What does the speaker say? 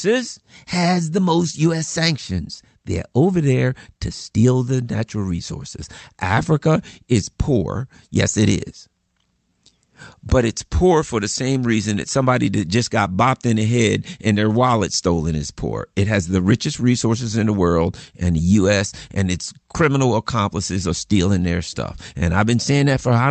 has the most U.S. sanctions. They're over there to steal the natural resources. Africa is poor. Yes, it is but it's poor for the same reason that somebody that just got bopped in the head and their wallet stolen is poor. It has the richest resources in the world and the U.S., and its criminal accomplices are stealing their stuff. And I've been saying that for I